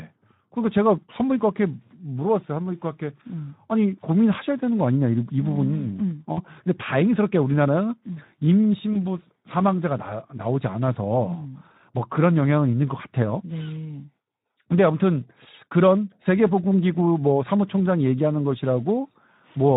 그러니까 제가 산부인과학회 물어봤어요. 산부인과학회 음. 아니 고민하셔야 되는 거 아니냐 이, 이 음, 부분. 음, 음. 어 근데 다행스럽게 우리나라는 음. 임신부 사망자가 나, 나오지 않아서 음. 뭐 그런 영향은 있는 것 같아요. 네. 근데 아무튼 그런 세계보건기구 뭐사무총장 얘기하는 것이라고 뭐